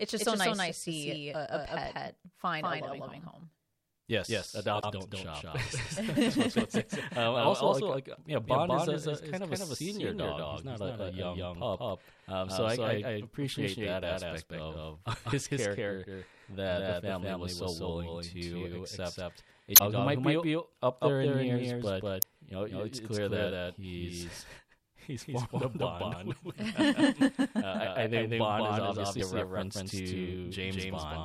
it's just so nice to see a, a pet find a loving home. Yes, adopt, don't shop. That's what they say. Uh, also, like yeah, Bond is a is kind of a senior dog. He's not a, a young pup. Um, so I, I, appreciate that aspect of, of his character that the family was so willing to accept a dog who might be up there in years, but you know, it's clear that he's he's formed a bond with them. uh, I, I think Bond is obviously a reference to James Bond